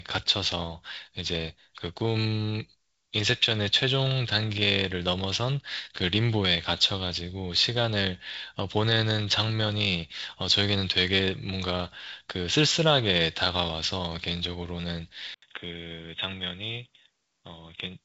갇혀서 이제 그 꿈, 인셉션의 최종 단계를 넘어선 그 림보에 갇혀가지고 시간을 어, 보내는 장면이 어, 저에게는 되게 뭔가 그 쓸쓸하게 다가와서 개인적으로는 그 장면이 어, 개-